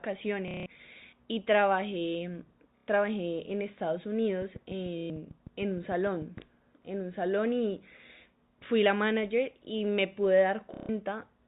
vacaciones y trabajé, trabajé en Estados Unidos en, en un salón, en un salón y fui la manager y me pude dar cuenta